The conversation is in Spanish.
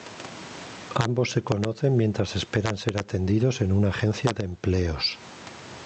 Ambos se conocen mientras esperan ser atendidos en una agencia de empleos.